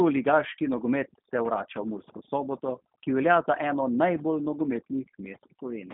Prvoligaški nogomet se vrača v Mursko Soboto, ki velja za eno najbolj nogometnih mest v Sloveniji.